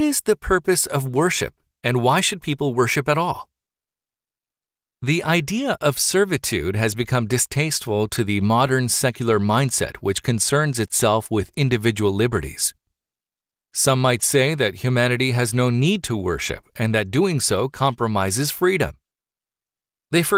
is the purpose of worship and why should people worship at all? The idea of servitude has become distasteful to the modern secular mindset which concerns itself with individual liberties. Some might say that humanity has no need to worship and that doing so compromises freedom. They